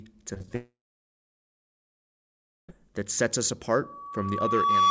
to think. that sets us apart from the other animals in